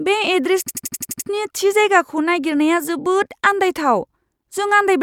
बे एड्रेसनि थि जायगाखौ नागिरनाया जोबोद आन्दायथाव। जों आन्दायबायसो